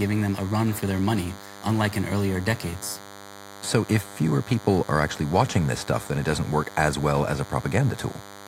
giving them a run for their money, unlike in earlier decades. So if fewer people are actually watching this stuff, then it doesn't work as well as a propaganda tool.